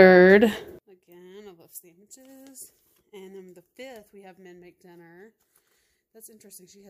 third. Again, I love sandwiches. And then the fifth, we have men make dinner. That's interesting. She has